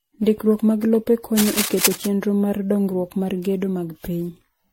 Ndikruok mar lope konyo e keto chenro mar dongruok mar gedo mag piny.